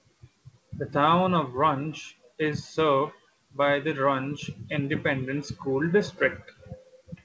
The Town of Runge is served by the Runge Independent School District.